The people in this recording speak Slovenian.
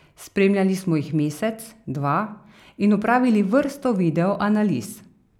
Spremljali smo jih mesec, dva in opravili vrsto video analiz.